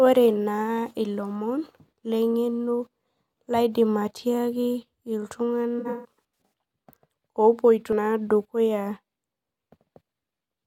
Ore na ilomon lengeno laidim atiaki ltunganak opoito na dukuya